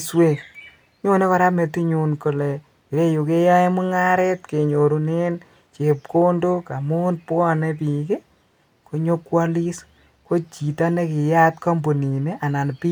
keswek, nyone kora metinyun kole ireyu keyoen mung'aret kenyorunen chepkondok amun bwone biik konyokwolis ko chito nekiyat kombunini anan biik